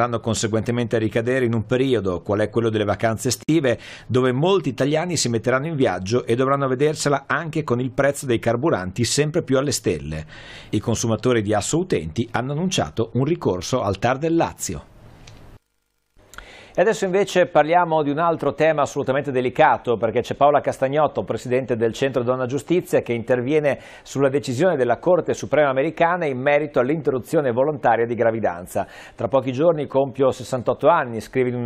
andranno conseguentemente solitamente ricadere in un periodo, qual è quello delle vacanze estive, dove molti italiani si metteranno in viaggio e dovranno vedersela anche con il prezzo dei carburanti sempre più alle stelle. I consumatori di Asso Utenti hanno annunciato un ricorso al TAR del Lazio. E adesso invece parliamo di un altro tema assolutamente delicato perché c'è Paola Castagnotto, presidente del Centro Donna Giustizia, che interviene sulla decisione della Corte Suprema americana in merito all'interruzione volontaria di gravidanza. Tra pochi giorni compio 68 anni, scrivi in una